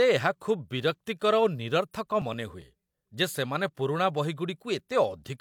ଏହା ଖୁବ୍ ବିରକ୍ତିକର ଓ ନିରର୍ଥକ ମନେହୁଏ ଯେ ସେମାନେ ପୁରୁଣା ବହିଗୁଡ଼ିକୁ ଏତେ ଅଧିକ